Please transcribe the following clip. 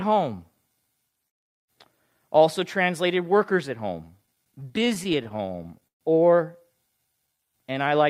home, also translated workers at home, busy at home, or, and I like